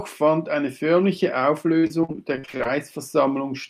fand eine förmliche Auflösung der Kreisversammlung